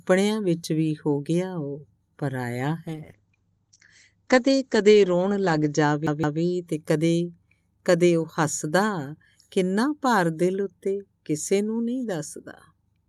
ਆਪਣਿਆਂ ਵਿੱਚ ਵੀ ਹੋ ਗਿਆ ਉਹ ਪਰਾਇਆ ਹੈ ਕਦੇ ਕਦੇ ਰੋਣ ਲੱਗ ਜਾਵੇ ਤੇ ਕਦੇ ਕਦੇ ਉਹ ਹੱਸਦਾ ਕਿੰਨਾ ਭਾਰ ਦਿਲ ਉੱਤੇ ਕਿਸੇ ਨੂੰ ਨਹੀਂ ਦੱਸਦਾ